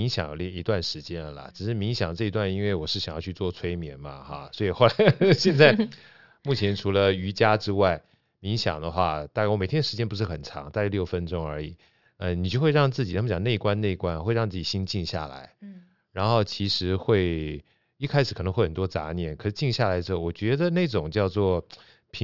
想练一段时间了啦。只是冥想这一段，因为我是想要去做催眠嘛，哈，所以后来 现在目前除了瑜伽之外，冥想的话，大概我每天时间不是很长，大概六分钟而已。呃，你就会让自己他们讲内观内观，会让自己心静下来。嗯，然后其实会一开始可能会很多杂念，可是静下来之后，我觉得那种叫做。平